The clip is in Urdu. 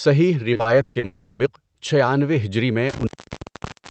صحیح روایت کے مطابق چھیانوے ہجری میں